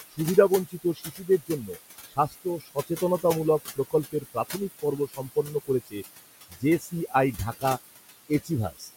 সুবিধাবঞ্চিত শিশুদের জন্য স্বাস্থ্য সচেতনতামূলক প্রকল্পের প্রাথমিক পর্ব সম্পন্ন করেছে জেসিআই ঢাকা এচিভারস